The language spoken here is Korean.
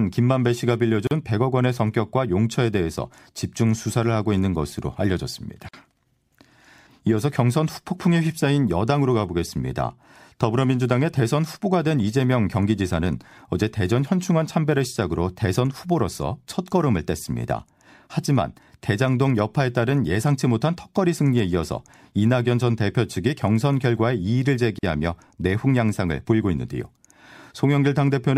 김만배 씨가 빌려준 100억 원의 성격과 용처에 대해서 집중 수사를 하고 있는 것으로 알려졌습니다. 이어서 경선 후폭풍에 휩싸인 여당으로 가보겠습니다. 더불어민주당의 대선 후보가 된 이재명 경기지사는 어제 대전 현충원 참배를 시작으로 대선 후보로서 첫 걸음을 뗐습니다. 하지만 대장동 여파에 따른 예상치 못한 턱걸이 승리에 이어서 이낙연 전 대표 측이 경선 결과에 이의를 제기하며 내홍 양상을 보이고 있는데요. 송영길 당대표는